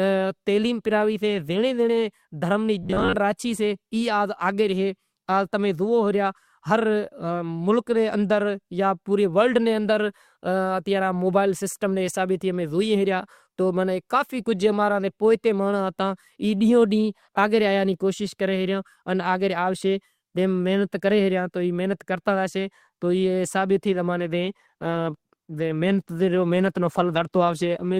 راندھاں ریت رسم کراں۔ کانہوڑا را دہاڑا آوے تو ڈھولا رماں ہولی آوے تو ہولی رمیں دیواڑی آوے تو پھٹاکا پھوڑیں ہرکو مٹھائی لے زایاں کوئی ننڑند آوے گھرے تو روٹلا بوٹلا کراں ایئے ناں روٹلا کری کھوراڑاں ڈیاڑی ماتھے کانہوڑا ماتھے ای بدہیوں زیواکر آویں امیں